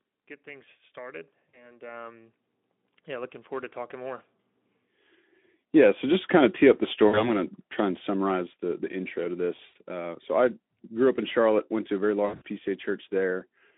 get things started. And um, yeah, looking forward to talking more. Yeah, so just kind of tee up the story, going to try and summarize the the intro to this. Uh, so I grew up in Charlotte, went to a very large PCA church there,